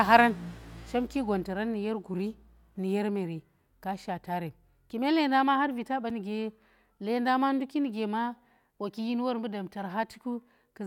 ran, chem ki gwantaran nu yer guuri nu yer meera ka shatarem kime lenda ma har vita ba nu ge lenda ma nduki nuge gwa ki yin wor mbu damtar hati ku,